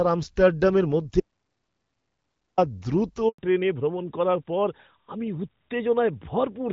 আর আমস্টারডামের মধ্যে দ্রুত ট্রেনে ভ্রমণ করার পর আমি উত্তেজনায় ভরপুর